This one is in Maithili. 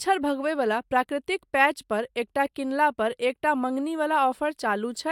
मच्छर भगबयवला प्राकृतिक पैचपर एकटा किनलापर एकटा मङ्गनीबला ऑफर चालू